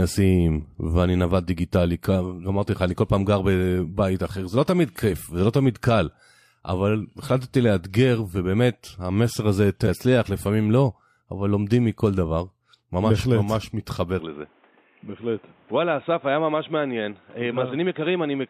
כנסים, ואני נווד דיגיטלי. אמרתי לך, אני כל פעם גר בבית אחר. זה לא תמיד כיף, זה לא תמיד קל, אבל החלטתי לאתגר, ובאמת, המסר הזה, תנסו, יצליח, לפעמים לא, אבל לומדים מכל דבר. ממש בהחלט. ממש מתחבר לזה. בהחלט. וואלה, אסף, היה ממש מעניין. אה, מאזינים יקרים, אני